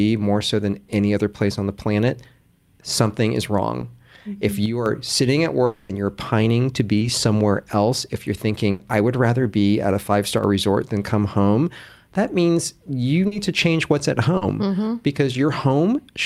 be more so than any other place on the planet, something is wrong. Mm-hmm. If you are sitting at work and you're pining to be somewhere else, if you're thinking, I would rather be at a five star resort than come home, that means you need to change what's at home mm-hmm. because your home